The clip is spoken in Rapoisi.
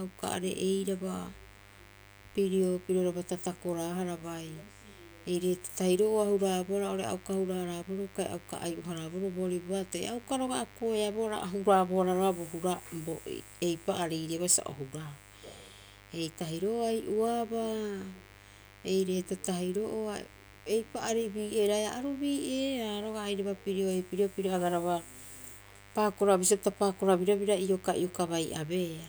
uka are'eiraba pirio piroraba tatakoraahara bai. Ei reeto tahiro'oo a huraabohara oo'ore a uka hara- haraaboroo kai a uka ai'o- haraaboroo oorii boatoi, auka rogaa koeabohara, a huraabohara rogaa eipa'oo a riiriiabaa sa o huraau. Ei tahiro'oo ai'oabaa, ei reeto tahiro'oo, eipaarei bii'eeraeaa aru bii'eeaa rogaa airaba pirio eipiri'oo piro agaraba pakora, bisio pita pakora birabira ioka, ioka bai abeea.